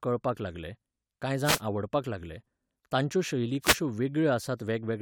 कळपाक लागले, कांय जाण आवडपाक लागले, तांच्यो शैली कश्यो वेगळ्यो आसात वेगळ्यावेगळ्या